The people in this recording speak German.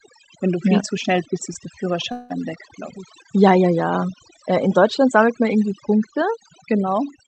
Wenn du viel ja. zu schnell bist, ist der Führerschein weg, glaube ich. Ja, ja, ja. Äh, in Deutschland sammelt man irgendwie Punkte. Genau.